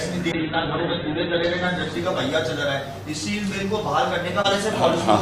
नहीं दे रही ना घरों में चूल्हे चले रहे ना इंडस्ट्री का भैया चल रहा है इस बिल को बाहर करने का ऐसे हाँ, हाँ,